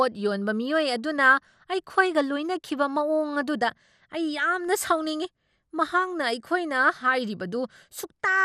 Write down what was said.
ꯌꯣꯟꯕ ꯃꯤꯑꯣꯏ ꯑꯗꯨꯅ ꯑꯩꯈꯣꯏꯒ ꯂꯣꯏꯅꯈꯤꯕ ꯃꯑꯣꯡ ꯑꯗꯨꯗ ꯑꯩ ꯌꯥꯝꯅ ꯁꯥꯎꯅꯤꯡꯢ, ꯃꯍꯥꯛꯅ ꯑꯩꯈꯣꯏꯅ ꯍꯥꯏꯔꯤꯕꯗꯨ ꯁꯨꯡꯇꯥ